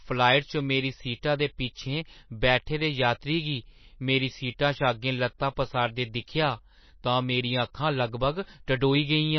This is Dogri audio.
फ्लाइट च मेरी सीटा दे पिच्छें बैठे दे यात्री गी मेरी सीटा शा अग्गें ल'त्तां पसारदे दिक्खेआ तां मेरियां अक्खां लगभग टडोई गेइयां।